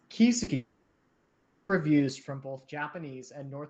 "Kiseki" reviews from both Japanese and North